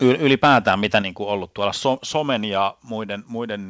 ylipäätään, mitä niin kuin ollut tuolla so, somen ja muiden, muiden